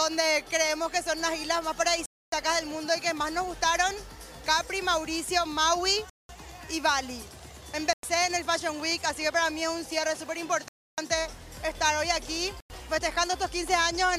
donde creemos que son las islas más paradisíacas del mundo y que más nos gustaron, Capri, Mauricio, Maui y Bali. Empecé en el Fashion Week, así que para mí es un cierre súper importante estar hoy aquí, festejando estos 15 años en